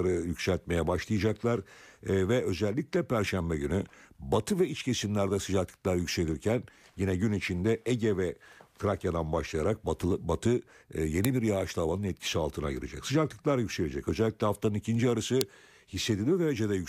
yükseltmeye başlayacaklar e, ve özellikle perşembe günü batı ve iç kesimlerde sıcaklıklar yükselirken yine gün içinde Ege ve Trakya'dan başlayarak batı, batı e, yeni bir yağışlı havanın etkisi altına girecek. Sıcaklıklar yükselecek. Özellikle haftanın ikinci yarısı hissedilir derecede